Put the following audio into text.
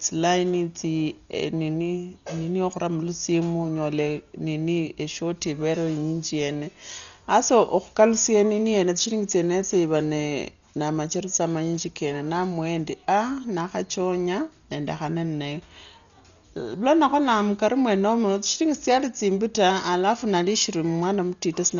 eysiliniieeh enini ya khura mulusimu unyola eshati ivereo inyinji yane hasa kene namua endi aah. nakhachonya endekane nnayoiwanakholaa mukari mwenemo tsihijinji si tsya tsimbi ta alafu nalishhiri mwona sinali